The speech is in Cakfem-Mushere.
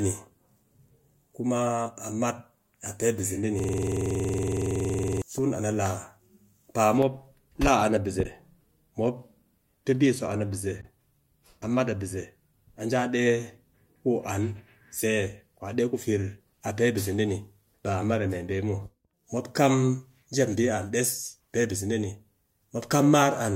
Kuma a mat a pe bise deh, tun an a laa, paa mop laa an a bise, mop pee bii so an a bise, a mat a bise, a ji a dee ku an se ku a dee ku fir, a pee bise de ni, ba a mat mee pe muw, mop kaqm jep bii an des a pe bise dee ni, mop kam mar